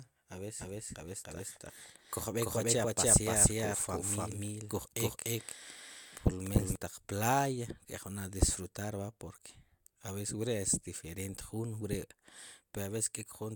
a veces kub'ek wachi' a pasear kuk' familia kuj ek, por lo menos taq playa, keq b'na' disfrutar va porque a veces wre' es diferente jun, wre' pe a veces kek jun